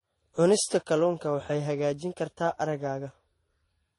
Cunista kalluunka waxay hagaajin kartaa aragga.